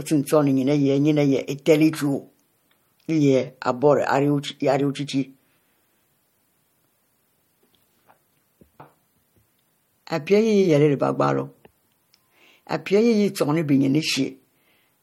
chin-chin nyin ari yah nyin ihieh i chule pie hieh yah ari hey ihieh lyielo ihieh chinbie nyin ishie,